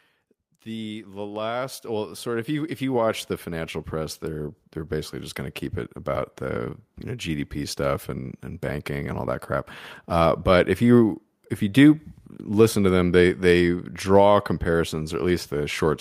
The the last well, sort of if you if you watch the financial press, they're they're basically just going to keep it about the you know GDP stuff and and banking and all that crap. Uh, but if you if you do listen to them, they they draw comparisons, or at least the short